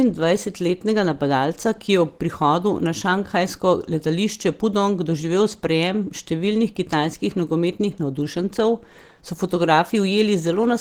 Devetindvajsetletnega napadalca, ki je ob prihodu na šanghajsko letališče Pudong doživel sprejem številnih kitajskih nogometnih navdušencev, so fotografi ujeli zelo